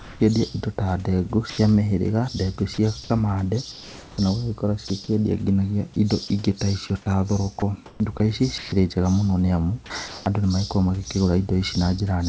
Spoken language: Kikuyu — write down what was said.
ikendia indo ta ndengũ cia mĩhĩrĩga, ndengũ cia kamande, kana ũgagĩkora cikĩendia nginagia indi ingĩ ta icio ta thoroko. Nduka ici cikĩrĩ njega mũno nĩ amu andũ nĩ magĩkoragwo magĩkĩgũra indo ici na njĩra